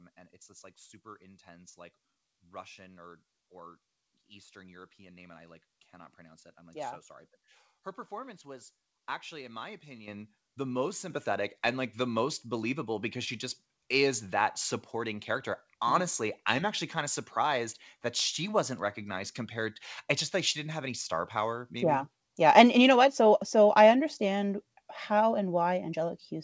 and it's this like super intense like Russian or or Eastern European name, and I like cannot pronounce it. I'm like yeah. so sorry, but her performance was actually, in my opinion, the most sympathetic and like the most believable because she just is that supporting character. Mm-hmm. Honestly, I'm actually kind of surprised that she wasn't recognized compared. it's just like she didn't have any star power, maybe. Yeah yeah and, and you know what so so i understand how and why angelic